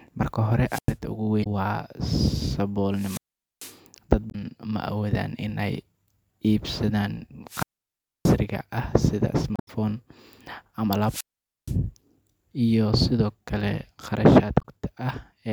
Marka hore, arrinta ugu weyn waa saboolnimada. Dad ma awoodaan in ay iibsadaan casriga ah sida smartphones ama iyo sidoo kale kharashaadka joogtada ah ee